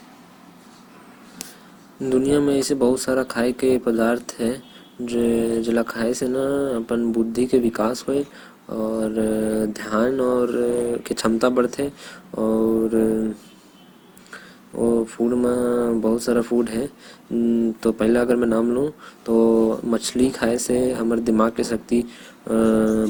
बढ़ाये बर ते बहुते सारा चीज़ खा सकत हस। जैसे कि मछली, अंडा, चना, बेरी अउ नट्स खाये से बुद्धि अउ। याददाश्त तेज होथे